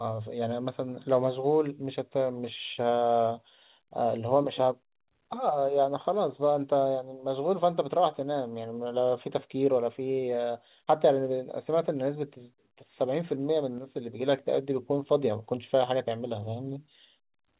آه، يعني مثلا لو مشغول مش هت... مش آه آه، اللي هو مش هب... اه يعني خلاص بقى انت يعني مشغول فانت بتروح تنام يعني لا في تفكير ولا في آه، حتى يعني سمعت ان نسبة سبعين في المية من الناس اللي بيجيلها اكتئاب دي بتكون فاضية ما بتكونش فيها حاجة تعملها فاهمني